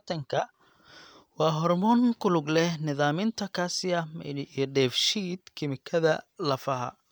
Calcitonin-ka waa hoormoon ku lug leh nidaaminta calcium iyo dheef-shiid kiimikaadka lafaha.